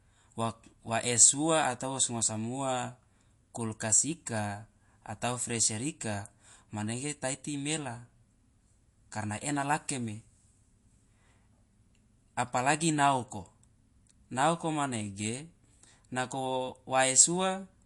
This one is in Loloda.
wa es uwa atau wosngosamuwa kulkas ika atau freeser ika manege taiti imela karna ena lakeme apalagi naoko naoko manege nako wo wa es uwa